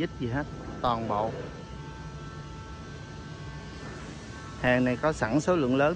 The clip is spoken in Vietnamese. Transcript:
dít gì hết toàn bộ hàng này có sẵn số lượng lớn